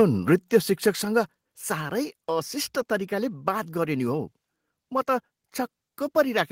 नृत्य शिक्षकसँग साह्रै अशिष्ट तरिकाले बात गऱ्यो नि हौ। म त छक्क परिराखेको